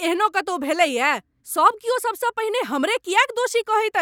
एहनो कतौ भेलैए, सभ क्यौ सबसँ पहिने हमरे किएक दोषी कहैत